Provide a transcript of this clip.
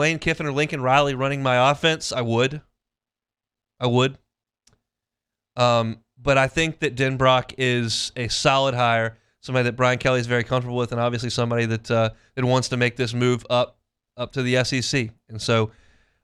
Lane Kiffin or Lincoln Riley running my offense? I would. I would. Um, but I think that Denbrock is a solid hire, somebody that Brian Kelly is very comfortable with, and obviously somebody that uh, that wants to make this move up up to the SEC. And so